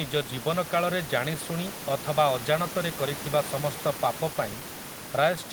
ନିଜ ଜୀବନକାଳରେ ଜାଣିଶୁଣି ଅଥବା ଅଜାଣତରେ କରିଥିବା ସମସ୍ତ ପାପ ପାଇଁ ପ୍ରାୟଶ୍ଚିତ୍ତ